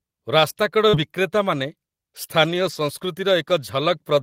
ରାସ୍ତାକଡ଼ ବିକ୍ରେତାମାନେ ସ୍ଥାନୀୟ ସଂସ୍କୃତିର ଏକ ଝଲକ